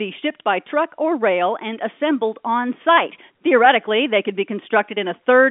be shipped by truck or rail and assembled on site. Theoretically, they could be constructed in a third